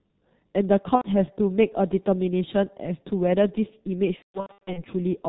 and the court has to make a determination as to whether this image was and truly